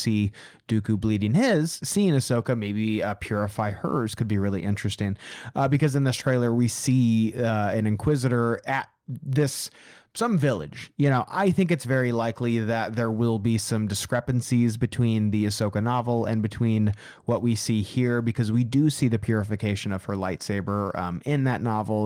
see Dooku bleeding his. Seeing Ahsoka maybe uh, purify hers could be really interesting, because in this trailer we see an Inquisitor at this some village. You know, I think it's very likely that there will be some discrepancies between the Ahsoka novel and between what we see here, because we do see the purification of her lightsaber um, in that novel,